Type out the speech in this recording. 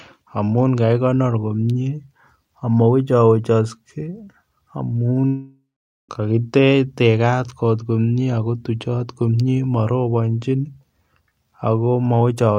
amun kagikonor komie amo wechowechokse amun tegat kot komie ago tuchot komie marobonjin ago amo